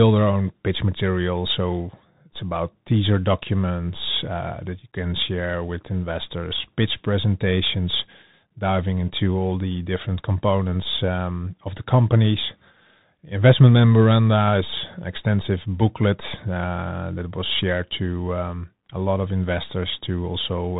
our own pitch material. So it's about teaser documents uh, that you can share with investors, pitch presentations, diving into all the different components um, of the companies. Investment memoranda is extensive booklet uh, that was shared to um, a lot of investors to also